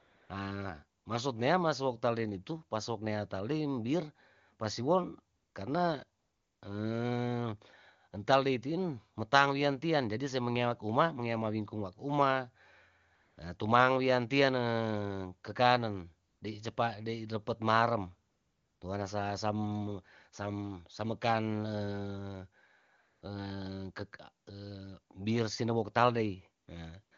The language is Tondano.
ahh maksudne masiwoklanea itu pasiwoknea talem bir pasiwon karna entalitin metangwian tial jadi semengewak uma mengewa wingkung wak uma tumang wian tian kekanen dei cepat dei repet marem toana sam sam samekan kekan biar sepenetal dei haa